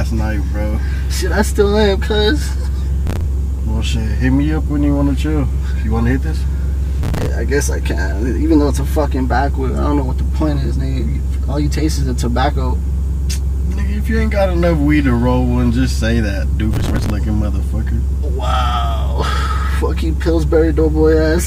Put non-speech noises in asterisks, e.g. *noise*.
night, bro. Shit, I still am, cuz. Well, shit, hit me up when you wanna chill. You wanna hit this? Yeah, I guess I can. Even though it's a fucking backward, I don't know what the point is, nigga. All you taste is the tobacco. If you ain't got enough weed to roll one, just say that, doofus schmerz looking motherfucker. Wow. *sighs* Fucking Pillsbury Doughboy ass